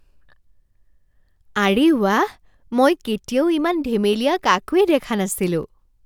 আৰে ৱাহ! মই কেতিয়াও ইমান ধেমেলীয়া কাকোৱেই দেখা নাছিলো!